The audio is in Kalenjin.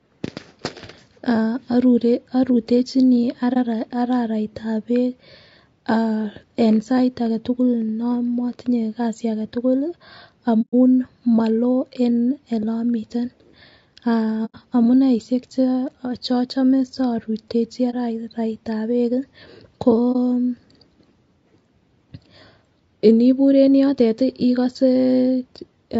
Ah orutechinii araraitab beek ah en sait agetukul yon motinye kasi agetukul lii amun moloo en olemiten ah amuneishek cheochome sorutechi araraitab beek kii ko inibur en yotet tii ikose ikose